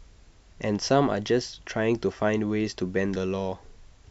and some are just trying to find ways to bend the law